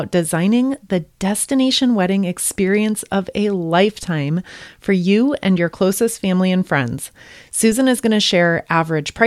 designing the destination wedding experience of a lifetime for you and your closest family and friends. Susan is going to share average